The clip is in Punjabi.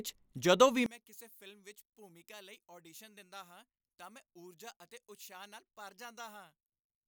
ਵਿੱਚ, ਜਦੋਂ ਵੀ ਮੈਂ ਕਿਸੇ ਫਿਲਮ ਵਿੱਚ ਭੂਮਿਕਾ ਲਈ ਆਡੀਸ਼ਨ ਦਿੰਦਾ ਹਾਂ ਤਾਂ ਮੈਂ ਊਰਜਾ ਅਤੇ ਉਤਸ਼ਾਹ ਨਾਲ ਭਰ ਜਾਂਦਾ ਹਾਂ।